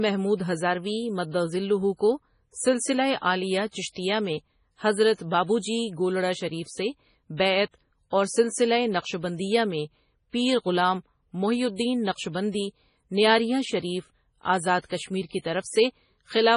محمود ہزاروی مدظلہ کو سلسلۂ عالیہ چشتیہ میں حضرت بابو جی گولڑہ شریف سے بیعت اور سلسلۂ نقشبندیہ میں پیر غلام محی الدّین نقشبندی نیاریاں شریف آزاد کشمیر کی طرف سے